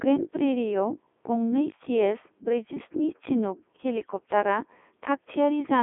grand प्रेरिआव गंनै सिएच ब्रैजिस्नि चिनुक हेलिकप्टारा थाखथियारि